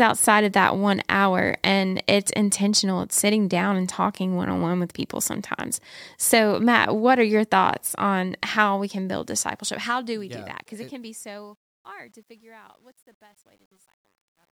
outside of that one hour and it's intentional. It's sitting down and talking one on one with people sometimes. So, Matt, what are your thoughts on how we can build discipleship? How do we yeah, do that? Because it, it, can be so hard to figure out what's the best way to disciple my people.